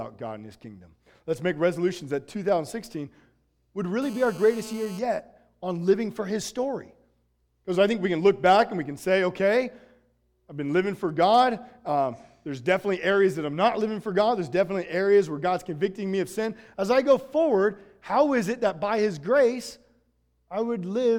about God and his kingdom. Let's make resolutions that 2016 would really be our greatest year yet on living for his story. Because I think we can look back and we can say, okay, I've been living for God. Um, there's definitely areas that I'm not living for God. There's definitely areas where God's convicting me of sin. As I go forward, how is it that by His grace, I would live